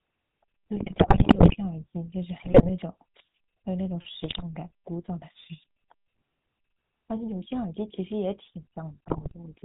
对对对，而且有线耳机就是很有那种，很有那种时尚感，古早的时尚。而且有线耳机其实也挺降噪的，我觉